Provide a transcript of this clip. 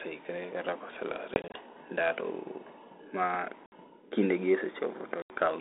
koseikore kata kose ma kindegi osechopo to ikawgi